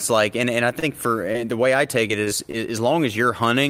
Like, and, and I think for eh, the way I take it is, is as long as you're hunting,